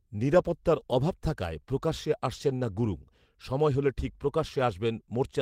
নিরাপত্তার অভাব থাকায় প্রকাশ্যে আসছেন না গুরুং৷ সময় হলে ঠিক প্রকাশ্যে আসবেন মোর্চা